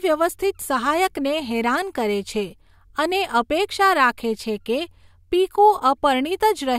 અવ્યવસ્થિત સહાયકને હેરાન કરે છે અને અપેક્ષા રાખે છે કે પીકૂ અપરિણીત જ